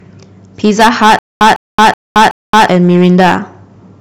Pizza Hut and Mirinda